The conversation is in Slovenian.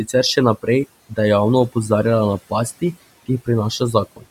sicer še naprej dejavno opozarjala na pasti, ki jih prinaša zakon.